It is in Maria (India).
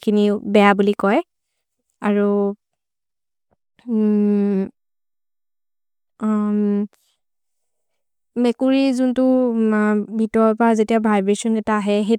किनि बेअ बिलि कोए, अरो, मेकुरि जुन्तो बितोब जितिअ विब्रतिओनेत हे,